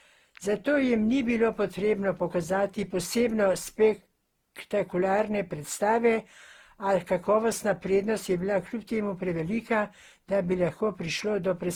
Za to jim ni bilo potrebno pokazati posebno spektakularne predstave, a kakovostna prednost je bila kljub temu prevelika, da bi lahko prišlo do